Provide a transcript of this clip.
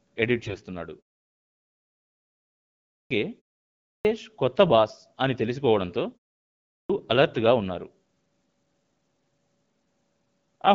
edit చేస్తున్నాడు అప్పటికే రాకేష్ కొత్త బాస్ అని తెలిసిపోవడంతో అలర్ట్గా ఉన్నారు ఆ